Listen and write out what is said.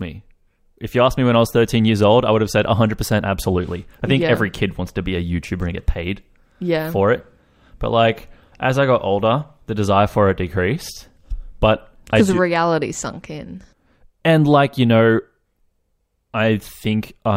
me. If you asked me when I was 13 years old, I would have said 100% absolutely. I think Yeah. every kid wants to be a YouTuber and get paid Yeah. for it. But like as I got older, the desire for it decreased. But Because do- reality sunk in. and like you know i think